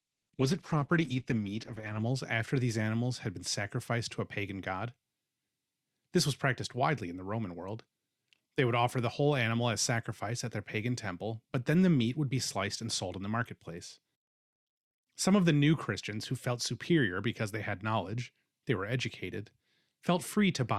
Was it proper to eat the meat of animals after these animals had been sacrificed to a pagan god? This was practiced widely in the Roman world, they would offer the whole animal as sacrifice at their pagan temple, but then the meat would be sliced and sold in the marketplace. Some of the new Christians who felt superior because they had knowledge, they were educated, felt free to buy